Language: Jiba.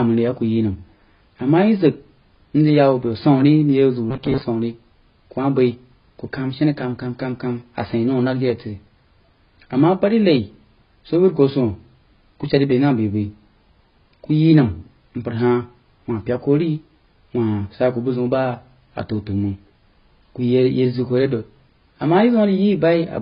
məngre a ku yi nəm a ma yi zəg mzəg ye ya bo asəun ri mye zəg wud keh asəun ri ku ma bai ku kəm wu bəg sheni kəm-kəm-kəm asein nau nəng jiri ga tri a ma bad nai sək wud kuh suoh ku shəd rig bai ha bai-bai ku yi nəm mpər hah ku shəd rig bai ha bai-bai ku yi nəm mpər hah wah pyək kuh ri wah sa ku bəg-siu ba a tau-tau məng ku yeri, yeri sid koh re dod a ma yi zam a rig yi bayi a